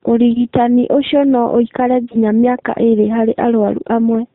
Ũrigitani ũcio no ũikare nginya mĩaka ĩĩrĩ harĩ arũaru amwe.